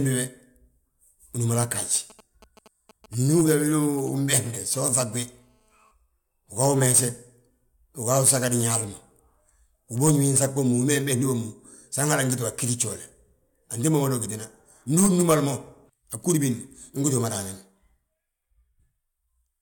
be, unúmalaa ggaaj. Ndu ugí yaa wili wi umbende so uŧag wi, uga wi meesed. Ugaa wi sagad Ñaali ma, uboonji ma insag bómmu, wi ma inbesndi bommu, san Haala ngiti gi a ggíti gjoole. Antimbi mada wi gitina ndu uu nnúmali mo, a bgúudi biindi ma, ungiti wi ma raaman.